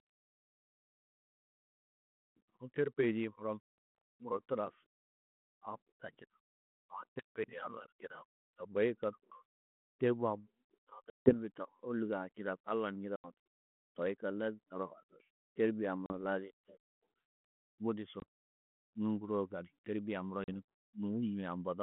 Aũ têrbie yidĩ muro, muro aũ têrbie yidĩ Alla ni čidaa, to kuĩ yikallu muro têrbie-ã mûhim gunoo, unda têrbie tawo, ôlugo-ã ni njidaku, Alla ni njidawo toi yikallu lazim muro têrbie-ã muro têrbie-ã muro mûhim ni ambado